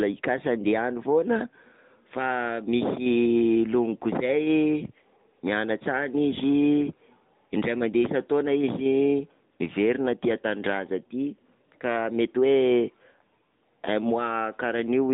hikasa ande any foana, fa misy longoko zay mianatra any izy, indray mande isan-taona izy miveriny aty an-tanindraza aty, ka mety hoe, un mois karahan'io